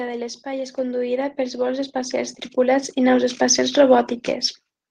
de l'espai és conduïda pels vols espacials tripulats i naus espacials robòtiques.